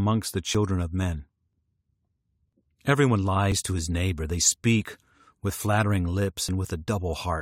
amongst the children of men. Everyone lies to his neighbor, they speak with flattering lips and with a double heart.